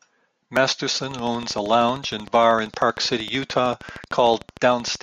Masterson owns a lounge and bar in Park City, Utah called